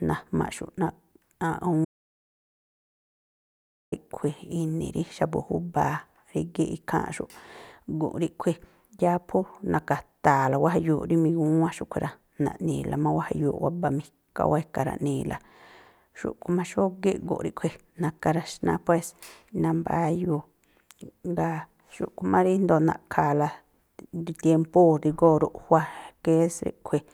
najmaꞌxu̱ꞌ náa̱ awúún ríꞌkhui̱ ini̱ rí xa̱bu̱ júba̱a rígíꞌ ikháa̱nꞌxu̱ꞌ. Gu̱nꞌ ríꞌkhui̱, yáá phú na̱ka̱taa̱la wáa̱ jayuuꞌ rí migúwán xúꞌkhui̱ rá, naꞌni̱i̱la máa̱ jayuuꞌ wabaꞌ mika wáa̱ e̱ka̱ raꞌni̱i̱la. Xúꞌkui̱ má xógíꞌ gu̱nꞌ ríꞌkhui̱, na̱ka̱ rax pues nambáyuu. Jngáa̱ xúꞌkhui̱ má ríndo̱o na̱ꞌkha̱a̱la rí tiémpúu̱ drígóo̱ ruꞌjua, ke es ríꞌkhui̱.